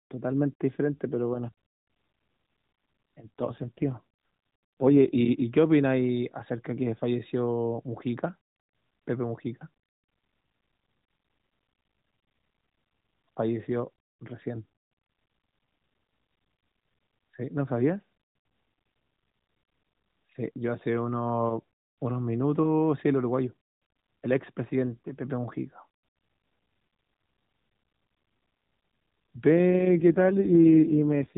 totalmente diferente, pero bueno, en todo sentido. Oye, ¿y, y qué opináis acerca que falleció Mujica? Pepe Mujica. Falleció recién. ¿Sí? ¿No sabías? Sí, yo hace unos, unos minutos, sí, el uruguayo, el expresidente Pepe Mujica. Ve qué tal y, y me decís